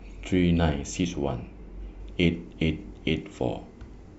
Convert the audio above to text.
three nine six one eight eight eight four